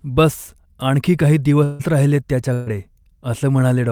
बस्स आणखी काही दिवसच राहिलेत त्याच्याकडे, असं म्हणाले